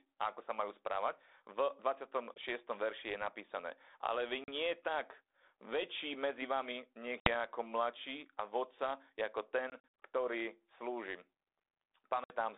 a ako sa majú správať. V 26. verši je napísané, ale vy nie tak väčší medzi vami nech je ako mladší a vodca, ako ten, ktorý slúžim pamätám